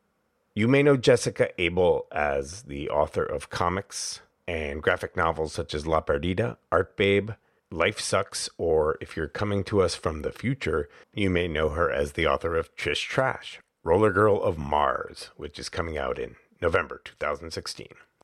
You may know Jessica Abel as the author of comics and graphic novels such as La Perdida, Art Babe, Life Sucks, or if you're coming to us from the future, you may know her as the author of Trish Trash, Roller Girl of Mars, which is coming out in November 2016.